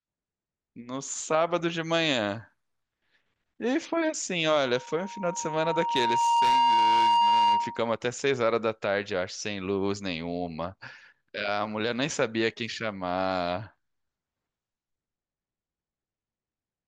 no sábado de manhã. E foi assim, olha, foi um final de semana daqueles, sem luz nenhum. Ficamos até seis horas da tarde, eu acho, sem luz nenhuma. A mulher nem sabia quem chamar.